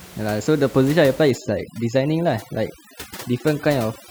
ya lah so the position I apply is like designing lah like different kind of